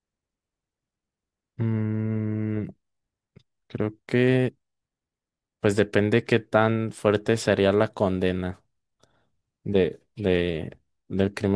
Mm, creo que pues depende qué tan fuerte sería la condena de, de, del crimen